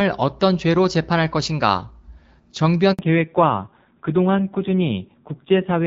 어떤 죄로 재판할 것인가? 정변 계획과 그동안 꾸준히 국제사회에